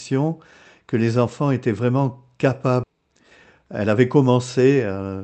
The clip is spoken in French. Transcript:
intuition que les enfants étaient vraiment capables Elle avait commencé, euh,